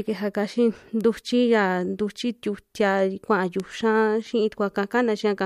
kejeaka xii ntuchi ya, ntuchi tiutia kuaa yuxa xii tukua kana xiaka,